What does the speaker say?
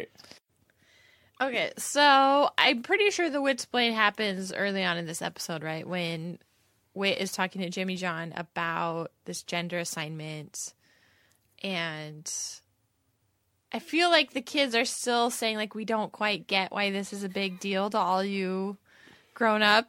Okay, so I'm pretty sure the witch happens early on in this episode, right? When Whit is talking to Jimmy John about this gender assignment, and I feel like the kids are still saying like we don't quite get why this is a big deal to all you grown-ups,